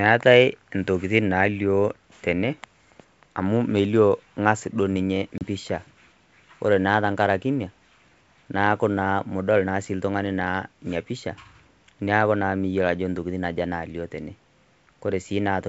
Meetae intokitin naalioo tene amu melioo duoo ngass ninye pisha kore naa tenkaraki inia neeku midol sii ntoki melioo neeku miyiolou ajo nyoo natii ene, ore naadii